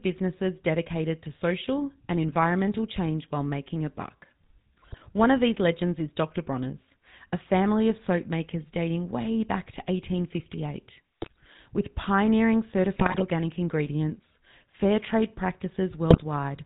businesses dedicated to social and environmental change while making a buck. One of these legends is Dr. Bronner's, a family of soap makers dating way back to 1858. With pioneering certified organic ingredients, fair trade practices worldwide,